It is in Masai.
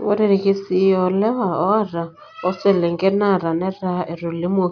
Ore irkesii oolewa oata oselengen naata netaa etolimuoki